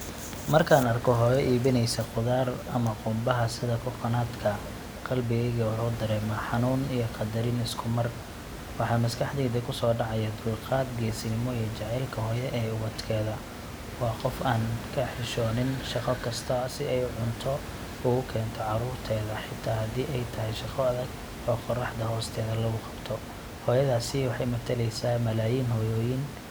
Markaan arko hooyo iibinaysa qudaar ama qumbaha sida coconut ka, qalbigayga wuxuu dareemaa xanuun iyo qadarin isku mar. Waxaa maskaxdayda ku soo dhacaya dulqaad, geesinimo, iyo jacaylka hooyo ee ubadkeeda. Waa qof aan ka xishoonin shaqo kasta si ay cunto ugu keento carruurteeda, xitaa haddii ay tahay shaqo adag oo qorraxda hoosteeda lagu qabto. Hooyadaasi waxay mataleysaa malaayiin hooyooyin